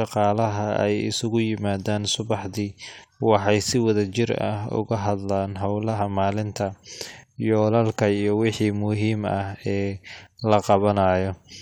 shaqaalaha ay isugu yimaadaan subaxdii, waxay si wadajir ah uga hadlaan hawlaha maalinta, yoolalka, iyo wixii muhiim ah ee la qabanayo.